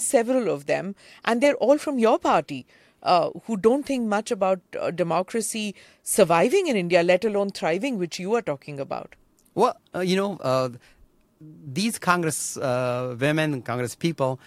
several of them, and they're all from your party. Uh, who don't think much about uh, democracy surviving in India, let alone thriving, which you are talking about? Well, uh, you know, uh, these Congress uh, women, Congress people